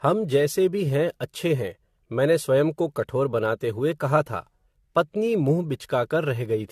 हम जैसे भी हैं अच्छे हैं, मैने स्वयं को कठोर बनाते हुए कहा था, पत्नी मुँह बिचका कर, रह गई